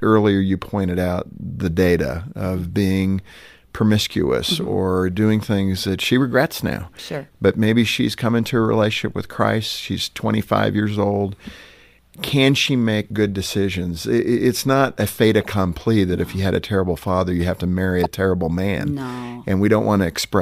earlier you pointed out the data of being promiscuous mm-hmm. or doing things that she regrets now. Sure. But maybe she's come into a relationship with Christ. She's 25 years old can she make good decisions? It's not a fait accompli that if you had a terrible father, you have to marry a terrible man. No. And we don't want to express